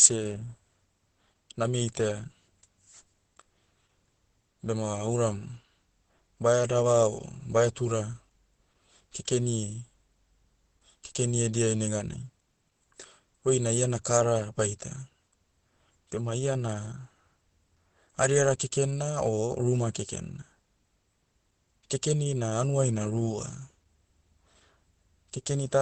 ese, name itaia, bema ouram, baheadava o bahetura, kekeni- kekeni ediai neganai, oina iena kara baita. Bema iana, ariara keken na o ruma keken na. Kekeni na hanuai na rua. Kekeni